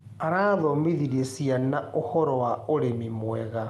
Arathomithirie ciana ũhoro ũkonie urĩmi mwega.